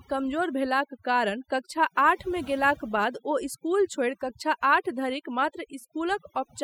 कमजोर भेलाक कारण कक्षा आठमे गेलाक बाद ओ इस्कुल छोड़ि कक्षा आठ धरिक मात्र इस्कुलक